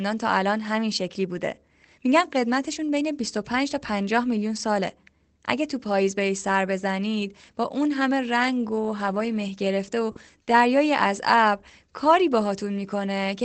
تا الان همین شکلی بوده میگن قدمتشون بین 25 تا 50 میلیون ساله اگه تو پاییز به سر بزنید با اون همه رنگ و هوای مه گرفته و دریای از ابر کاری باهاتون میکنه که